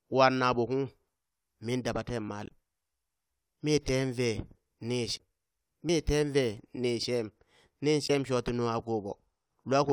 wan naɓo kung min daba teen male, min teen vee, ni min teen vee, ni shem, nin shem shoti nungha koɓo, lwako